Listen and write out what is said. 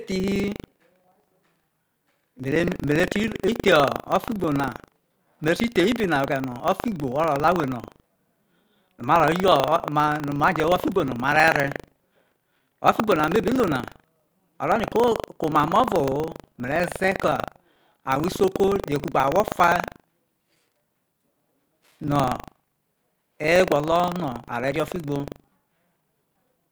thihi mere ti tho̠ o̠figbo na mere ti the ibina oghere no o̠figbo no̠ o̠ro̠ lawe no ma, ro ye no ina ro wo ofigbo no ma re re o̠figbo na no ma bi lu na oroni ko̠ ko oma me̠ o̠vo me̠re̠ zei ke awho isoko je kugbe awho ofa no̠ agwo̠lo̠ no a re rio o̠figbo,